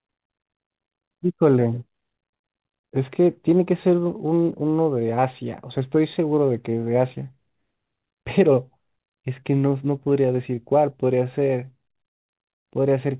Híjole, es que tiene que ser un, uno de Asia, o sea, estoy seguro de que es de Asia. pero es que no, no podría decir cuál. Podría ser, podría ser